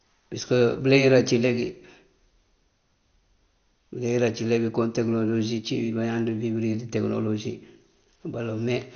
pisëk bëleyir ací leegi bëleyir aci leegí. Kon tekënolosi cí abañaan duwiwir tekënolosi. A baloŋ mee